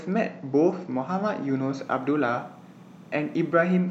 Met Both Mohamed Eunos Abdullah and Ibrahim